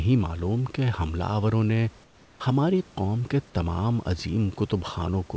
معلوم کہ حملہ آوروں نے ہماری قوم کے تمام عظیم کتب خانوں